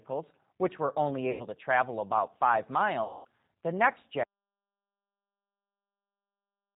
vehicles, which were only to travel about 5 miles, the next gen